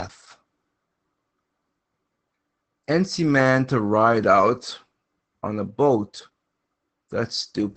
path. Antsy man to ride out on a boat. That's stupid.